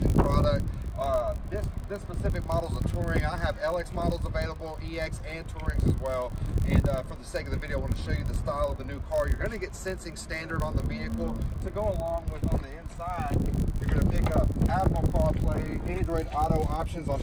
product. Uh, the specific models of Touring. I have LX models available, EX and Tourings as well. And uh, for the sake of the video, I want to show you the style of the new car. You're going to get sensing standard on the vehicle to go along with on the inside. You're going to pick up Apple CarPlay, Android Auto options on